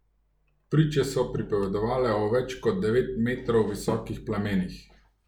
Priče so pripovedovale o več kot devet metrov visokih plamenih.